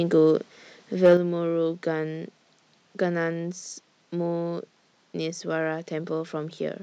Velmurugan Gnanamuneeswarar Temple from here